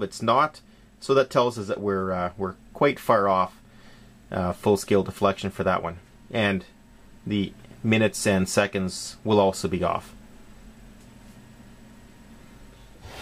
It's not. So that tells us that we're, uh, we're quite far off uh, full-scale deflection for that one. And the minutes and seconds will also be off.